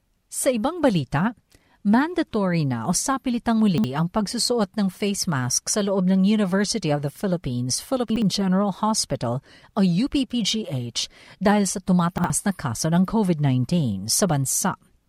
Sa ibang balita, mandatory na o sapilitang muli ang pagsusuot ng face mask sa loob ng University of the Philippines Philippine General Hospital o UPPGH dahil sa tumataas na kaso ng COVID-19 sa bansa.